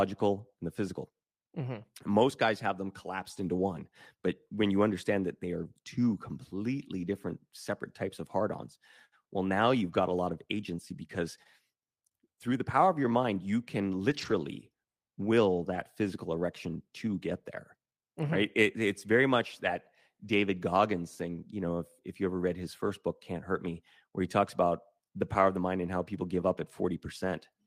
psychological and the physical Mm-hmm. Most guys have them collapsed into one. But when you understand that they are two completely different, separate types of hard ons, well, now you've got a lot of agency because through the power of your mind, you can literally will that physical erection to get there. Mm-hmm. Right. It, it's very much that David Goggins thing. You know, if, if you ever read his first book, Can't Hurt Me, where he talks about the power of the mind and how people give up at 40%